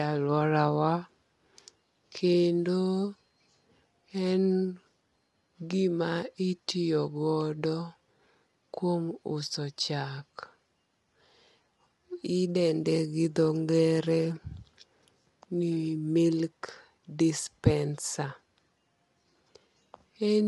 aluora wa kendo en gima itiiyo godo kuom uso chak. Idende gi dho ngere ni milk dispenser. En